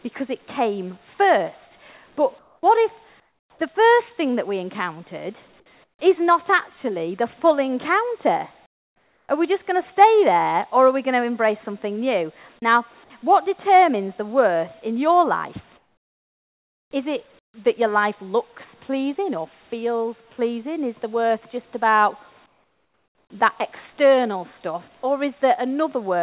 because it came first. But what if the first thing that we encountered is not actually the full encounter? Are we just going to stay there or are we going to embrace something new? Now, what determines the worth in your life? Is it that your life looks pleasing or feels pleasing? Is the worth just about that external stuff, or is there another worth